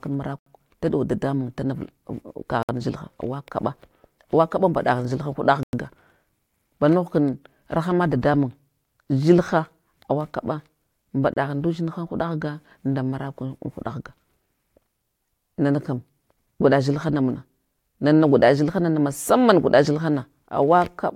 t maraku, da ɗau dadamun tanavul avkaghun zilha, awakaɓa, awa kaɓa mɓaɗaghun zilha an huɗa ghga. Banogh kan rahma dadamun, dzil ha awa kaɓa mɓaɗaghun ndudzinha an huɗa ghga nda marakwan an huɗa ghga, nana kam gwada dzil hana muna, nana na gwaɗa dzilhana masaman gwaɗa dzilhana awa